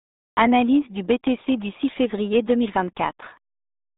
Analyse du BTC du 6 février 2024.